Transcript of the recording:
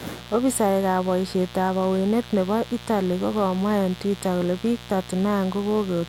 Opisaek ab boishet ab awenet nebo Italy kokamwaa en Twitter kole biik 39 kokotenak